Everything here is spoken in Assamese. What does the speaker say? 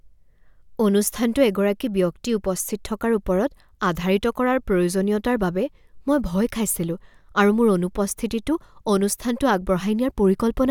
অনুষ্ঠানটো এগৰাকী ব্যক্তি উপস্থিত থকাৰ ওপৰত আধাৰিত কৰাৰ প্ৰয়োজনীয়তাৰ বাবে মই ভয় খাইছিলোঁ আৰু মোৰ অনুপস্থিতিতো অনুষ্ঠানটো আগবঢ়াই নিয়াৰ পৰিকল্পনা